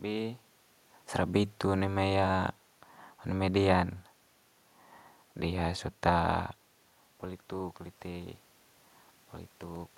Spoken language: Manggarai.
serabe itu one mai one mai dea'n dea sot poli tuk lite, poli tuk